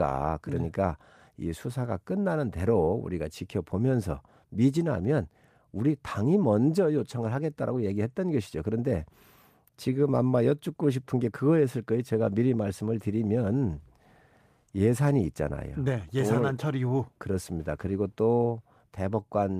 있을까? 그러니까 네. 이 수사가 끝나는 대로 우리가 지켜보면서 미진하면 우리 당이 먼저 요청을 하겠다라고 얘기했던 것이죠. 그런데 지금 아마 여쭙고 싶은 게 그거였을 거예요. 제가 미리 말씀을 드리면 예산이 있잖아요. 네, 예산안 처리 후. 그렇습니다. 그리고 또 대법관